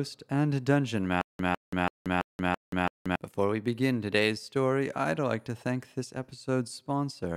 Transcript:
host and dungeon master, Before we begin today's story, I'd like to thank this episode's sponsor,